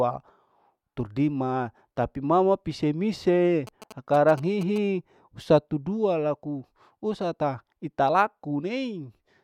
tundima tapi mama pise mise sakarang hihi satu dua laku usata italaku nei